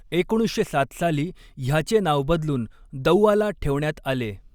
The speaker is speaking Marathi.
एकोणीसशे सात साली ह्याचे नाव बदलून दौआला ठेवण्यात आले.